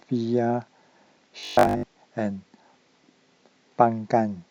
Syafiqah Shah and Bunga